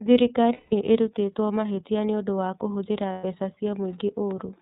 Thirikarĩ nĩ ĩrutĩtwo mahĩtia nĩũndũ wa kũhũthĩra mbeca cia mũingĩ ũru